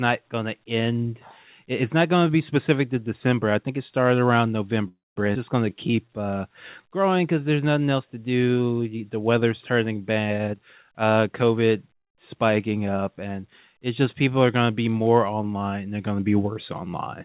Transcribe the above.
not going to end it's not going to be specific to December. I think it started around November. It's just going to keep uh, growing because there's nothing else to do. The weather's turning bad, uh, COVID spiking up, and it's just people are going to be more online. They're going to be worse online.